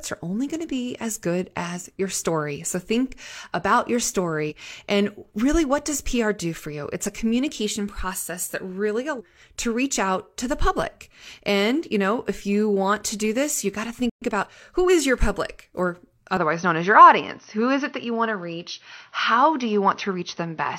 are only going to be as good as your story. So think about your story and really, what does PR do for you? It's a communication process that really to reach out to the public. And, you know, if you want to do this, you got to think about who is your public or otherwise known as your audience. Who is it that you want to reach? How do you want to reach them best?